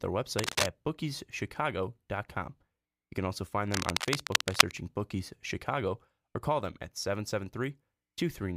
their website at bookieschicago.com. You can also find them on Facebook by searching Bookies Chicago or call them at 773 239